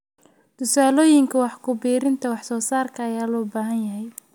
Tusaalooyinka wax ku biirinta wax soo saarka ayaa loo baahan yahay.